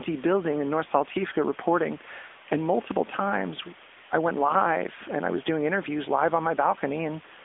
building in North Saltivka reporting. And multiple times I went live and I was doing interviews live on my balcony, and